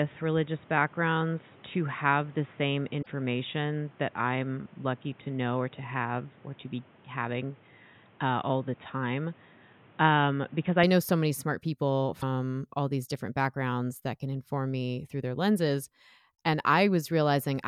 religious backgrounds to have the same information that I'm lucky to know or to have or to be having uh, all the time. Um, because I know so many smart people from all these different backgrounds that can inform me through their lenses and i was realizing